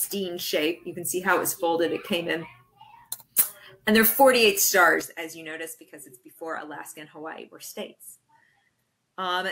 pristine shape. You can see how it was folded. It came in. And there are 48 stars, as you notice, because it's before Alaska and Hawaii were states. Um,